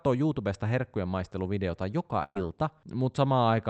YouTubesta herkkujen maisteluvideota joka ilta, mutta samaan aikaan